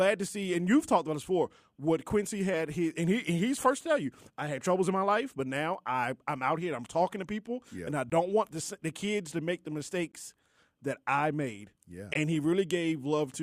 glad to see, and you've talked about this before, what Quincy had, his, and, he, and he's first to tell you, I had troubles in my life, but now I, I'm out here and I'm talking to people, yeah. and I don't want the, the kids to make the mistakes that I made. Yeah. And he really gave love